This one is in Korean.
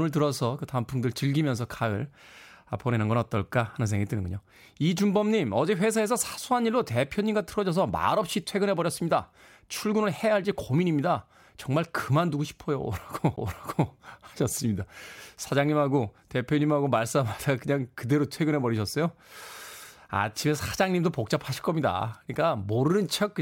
들어서 그 단풍들 즐기면서 가을 아, 보내는 건 어떨까 하는 생각이 드는군요. 이준범님, 어제 회사에서 사소한 일로 대표님과 틀어져서 말없이 퇴근해버렸습니다. 출근을 해야 할지 고민입니다. 정말 그만두고 싶어요. 라고 하셨습니다. 사장님하고 대표님하고 말싸움하다 가 그냥 그대로 퇴근해버리셨어요? 아침에 사장님도 복잡하실 겁니다. 그러니까 모르는 척